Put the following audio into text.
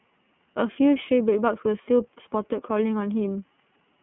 A few stray bedbugs were still spotted crawling on him